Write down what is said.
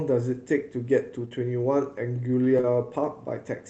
does it take to get to TwentyOne Angullia Park by taxi